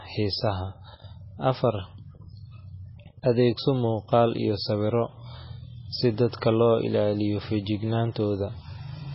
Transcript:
xiisaha. Afar, adeegso muuqaal iyo sawirro si dadka loo ilaaliyo feejignaantooda,